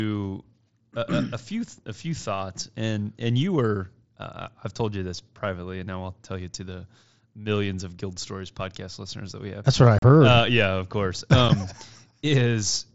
to a, a, few a few thoughts, and and you were uh, I've told you this privately, and now I'll tell you to the millions of Guild Stories podcast listeners that we have. That's what I've heard. Uh, yeah, of course. Um, is